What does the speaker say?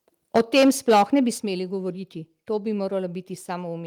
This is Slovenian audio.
O tem sploh ne bi smeli govoriti, to bi moralo biti samoumevno!